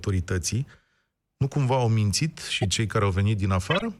autorității. Nu cumva au mințit și cei care au venit din afară?